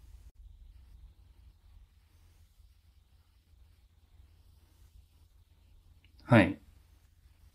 はい。